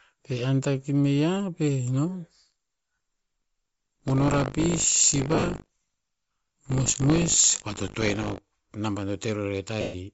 Pa'eh ean takin me yiah, pa'eh no gon o rapis, sivak, moes moes, vatotoe ina naban to te rorer tahi.